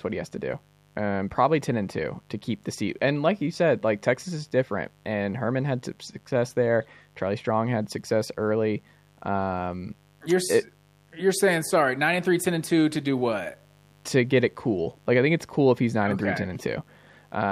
what he has to do. Um, probably ten and two to keep the seat. And like you said, like Texas is different, and Herman had success there. Charlie Strong had success early. Um, you're it, you're saying sorry, nine and three, 10 and two to do what? To get it cool. Like I think it's cool if he's nine okay. and three, 10 and two. Um,